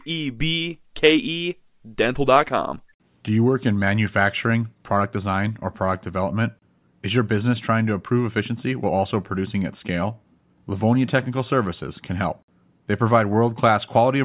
E B K E dental.com. Do you work in manufacturing, product design, or product development? Is your business trying to improve efficiency while also producing at scale? Livonia Technical Services can help. They provide world class quality